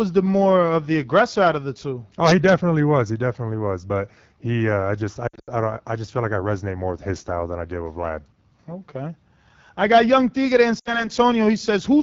was the more of the aggressor out of the two. Oh, he definitely was. He definitely was. But he, uh, I just, I just, I don't, I just feel like I resonate more with his style than I did with Vlad. Okay. I got Young Tigre in San Antonio. He says, "Who's